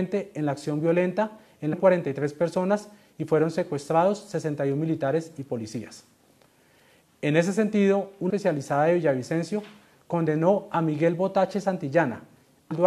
en la acción violenta en 43 personas y fueron secuestrados 61 militares y policías. En ese sentido, una especializada de Villavicencio condenó a Miguel Botache Santillana,